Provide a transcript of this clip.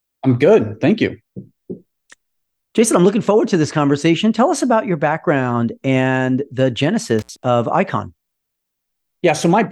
I'm good. Thank you. Jason, I'm looking forward to this conversation. Tell us about your background and the genesis of ikaun. Yeah, so my